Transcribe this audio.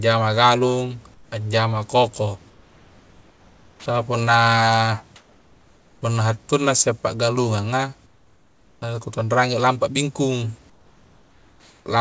anjama galung, anjama koko. sapunna hantunna isse pagalunganga angkontondrangi lampa bingkung